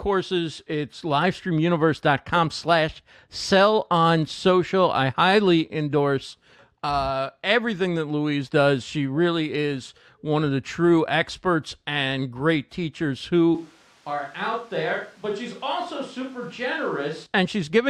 courses, it's livestreamuniverse.com slash sell on social. I highly endorse uh, everything that Louise does. She really is one of the true experts and great teachers who are out there, but she's also super generous and she's giving